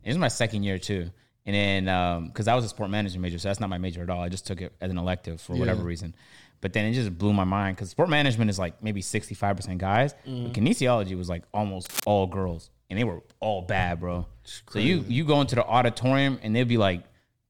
It was my second year too, and then because um, I was a sport management major, so that's not my major at all. I just took it as an elective for yeah. whatever reason. But then it just blew my mind because sport management is like maybe sixty five percent guys, mm. but mm-hmm. kinesiology was like almost all girls, and they were all bad, bro. So you you go into the auditorium and there would be like